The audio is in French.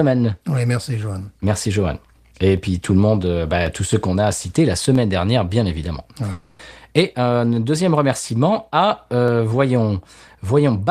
semaine. Oui, merci, Johan. Merci, Johan. Et puis, tout le monde, bah, tous ceux qu'on a cités la semaine dernière, bien évidemment. Et un deuxième remerciement à, voyons, voyons,